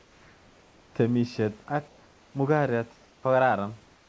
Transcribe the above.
Temishet ak mugaret kokararan